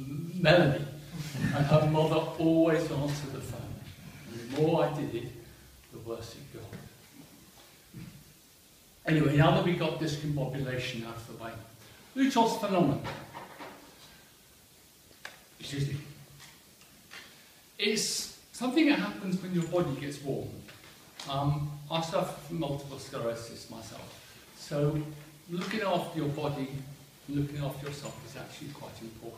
Melanie, and her mother always answered the phone. And the more I did it, the worse it got. Anyway, now that we got discombobulation out of the way, Uhthoff's phenomenon. Excuse me. It's something that happens when your body gets warm. Um, I suffer from multiple sclerosis myself. So looking after your body, looking after yourself is actually quite important.